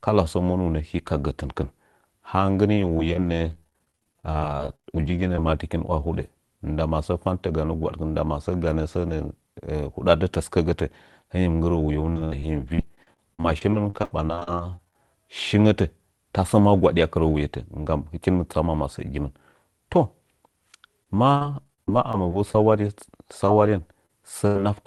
kalla sə monunə he ka gətikɨn nggɨringi wuyen nə'ə uji ginə ma takin wa hodə masə fantə ganə gwa dkɨn nda masə ganə sə nə'ə huda dətəga sɨkəgətə hɨngim nggɨrə wuyenəgən giggim vii magmɨn ka ɓana shingətə ta sə maa gwadi akirə wayetə nggam hɨkin mɨ tsama masəgin toh ma ma amɨ vu sawaren sawaren sə naitaga